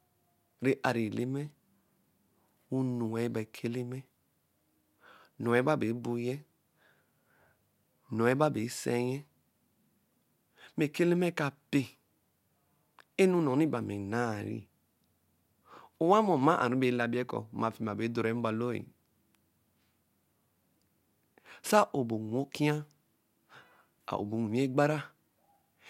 rɛ a’ri Eleme wɛ nɔe ba ɛka Eleme. Nɔ-e ba bɛ a-ba ebui. No-e ba bɛ ebui, nɔ-e ba bɛ e-sɛn, mɛ ẹka Eleme ka pɛ. Ɛnunɔni bara ami nna-ri. Wamɔ, neba a-ru elabie kɔ mmafima bɛ edorɛ mbalo-e sɛ a-o bɛ onwi okwia, a-o bẹ onwi gbara,